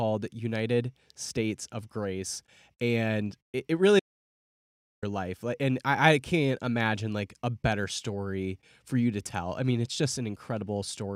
called United States of Grace, and it, it really life. And I, I can't imagine like a better story for you to tell. I mean, it's just an incredible story.